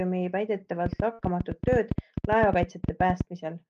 väidetavalt lakkamatut tööd laevakaitsjate päästmisel.